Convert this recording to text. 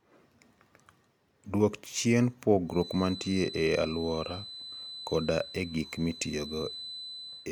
Dwok chien pogruok mantie e alwora koda e gik mitiyogo e